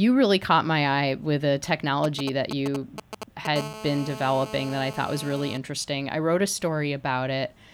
really caught my eye with a technology that you had been developing that I thought was really interesting. I wrote a story about it.